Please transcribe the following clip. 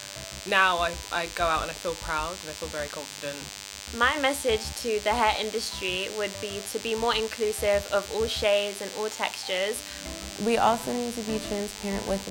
now I, I go out and I feel proud and I feel very confident. My message to the hair industry would be to be more inclusive of all shades and all textures. We also need to be transparent with